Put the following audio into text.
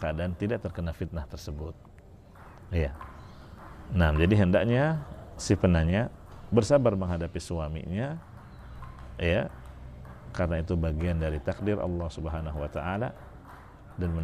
keadaan tidak terkena fitnah tersebut. Iya. Nah, jadi hendaknya si penanya bersabar menghadapi suaminya, ya, karena itu bagian dari takdir Allah Subhanahu wa taala dan